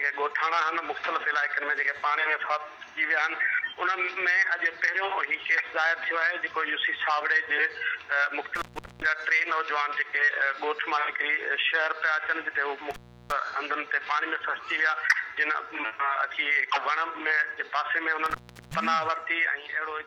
જે ગોઠાણા હન મુખતલફ ઇલાકા મે જે પાણી મે ફાંસી કી વયા હન उन्हनि में अॼु पहिरियों ई केस ज़ाहिर थियो आहे जेको यूसी सावड़े जे मुख़्तलिफ़ जा टे नौजवान जेके ॻोठ मां निकिरी शहर पिया अचनि जिते हू हंधनि ते पाणी में ससजी विया जिन मां अची वण में पासे में हुननि पनाह वरिती ऐं अहिड़ो